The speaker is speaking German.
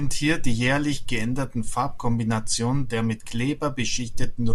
hier die jährlich geänderten Farbkombinationen der mit Kleber beschichteten